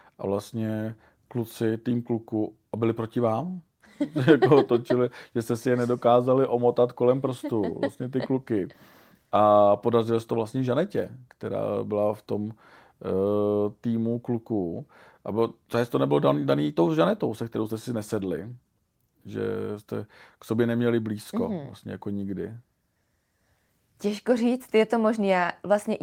a vlastně kluci, tým kluku byli proti vám? jako točili, že jste si je nedokázali omotat kolem prstu, vlastně ty kluky. A podařilo se to vlastně Žanetě, která byla v tom eh, týmu kluků. A bylo, to, to nebylo daný, daný tou Žanetou, se kterou jste si nesedli že jste k sobě neměli blízko mm-hmm. vlastně jako nikdy. Těžko říct, je to možné. Já vlastně i